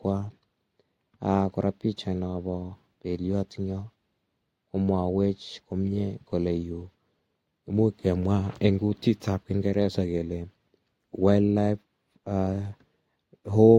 Kora pichainopo peliat eng' yo komwawech komye kole yu imuch kemwa eng' kutit ap kingeresa kele (c)wildlife home